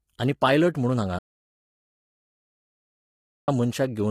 आनी पायलट म्हुणून हांगा मनशाक घेवन